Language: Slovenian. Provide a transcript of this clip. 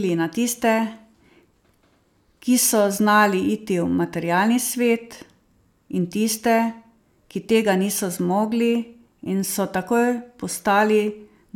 na tiste, ki so znali iti v materialni svet, in tiste, ki tega niso zmogli in so takoj postali